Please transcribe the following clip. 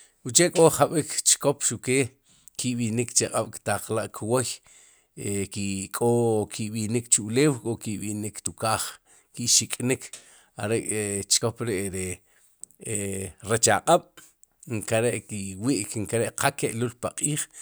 Uche' k'o jab'ik chkop xuq ke ki'b'inik chaq'ab' ktaqla'kwoy e ki k'o ki'b'inik chu'lew k'o ki'b'inik chukaaj ki'xik'nik are kçhkop ri ri e rech aq'ab' nkere'ki'wi'k nkere qa ke'lul paq'iij